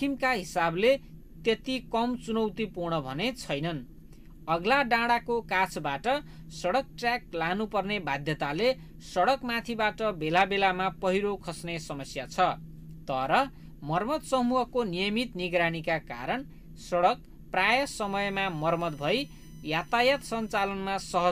जोखिमका हिसाबले त्यति कम चुनौतीपूर्ण भने छैनन् अग्ला डाँडाको काछबाट सडक ट्र्याक लानुपर्ने बाध्यताले सडकमाथिबाट बेला बेलामा पहिरो खस्ने समस्या छ तर मर्मत समूहको नियमित निगरानीका कारण सडक प्राय समयमा मर्मत भई यातायात सञ्चालनमा सहज